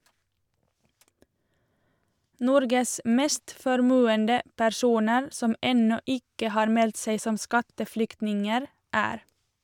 Norges mest formuende personer, som ennå ikke har meldt seg som skatteflyktninger, er...